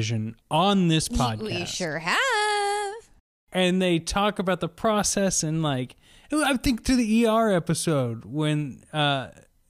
on this podcast. We sure have. And they talk about the process and like oh, I think to the ER episode when uh,